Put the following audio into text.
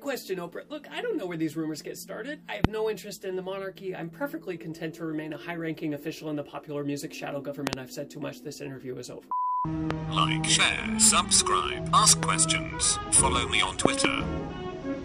question, Oprah. Look, I don't know where these rumors get started. I have no interest in the monarchy. I'm perfectly content to remain a high ranking official in the popular music shadow government. I've said too much. This interview is over. Like, share, subscribe, ask questions. Follow me on Twitter.